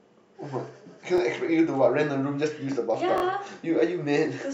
what cannot expect you to what rent a room just to use a bath tub you are you mad